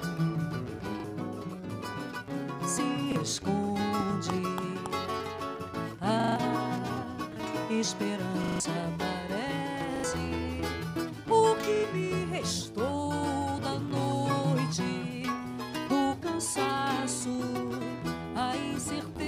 se esconde a esperança parece o que me restou.